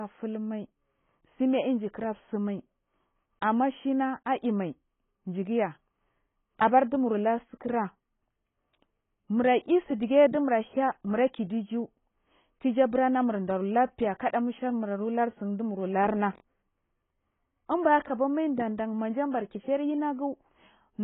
flunmai. Tsimi i dingikira tsimai amma a a shina aimaiy jigiya abar dumuralur tsikura mur usu dige dimura haing nuira kidi iju, kujabura munur darlate kada musharmu hartsi dimura hama inbahakaba dandam majabar yina gudur